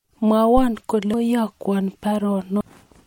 Mwowon kole negaiyokwon baruonok